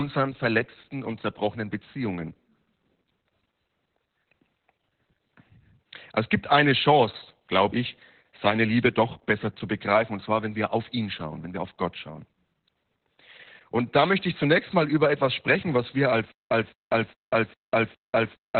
unseren verletzten und zerbrochenen Beziehungen. Also es gibt eine Chance, glaube ich, seine Liebe doch besser zu begreifen, und zwar, wenn wir auf ihn schauen, wenn wir auf Gott schauen. Und da möchte ich zunächst mal über etwas sprechen, was wir als